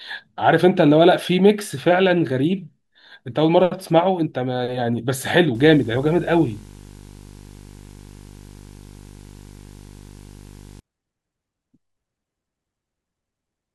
عارف انت اللي هو لا في ميكس فعلا غريب انت اول مرة تسمعه انت ما يعني بس حلو جامد هو جامد قوي